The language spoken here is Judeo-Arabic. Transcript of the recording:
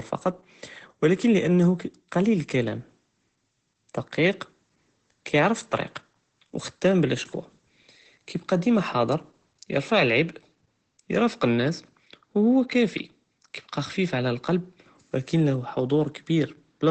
פקעת ולקין לאנא קליל אלקלם, דקיק, קיערף אלטריק ו ח'דאם בלא שקווי, קיבקה דימה חד'ר, ירפע אלע'ב, ירפאק אלנאס ו הוא קאפי, קיבקה ח'פיף על אללבב ולקין ליה חודור כביר.